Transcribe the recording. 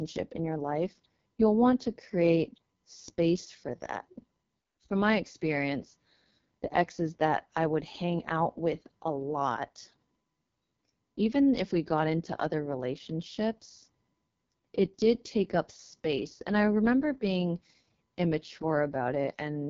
in your life, you'll want to create space for that. From my experience, the exes that I would hang out with a lot, even if we got into other relationships, it did take up space. And I remember being immature about it and